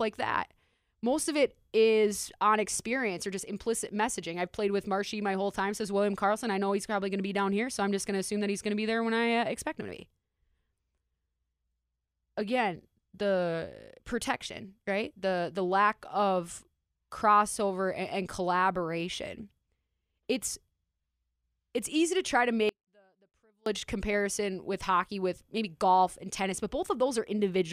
like that. Most of it is on experience or just implicit messaging. I've played with Marchy my whole time. Says William Karlsson. I know he's probably going to be down here, so I'm just going to assume that he's going to be there when I uh, expect him to be. Again, the protection, right? The the lack of crossover and, and collaboration. It's it's easy to try to make privileged comparison with hockey with maybe golf and tennis, but both of those are individualized